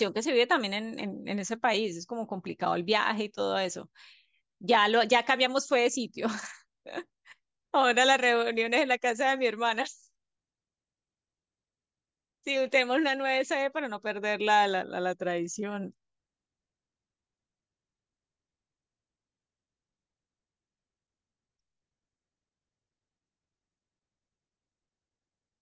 que se vive también en, en, en ese país, es como complicado el viaje y todo eso. Ya lo, ya cambiamos fue de sitio. Ahora las reuniones en la casa de mi hermana. Sí, tenemos una nueva sede para no perder la, la, la, la tradición.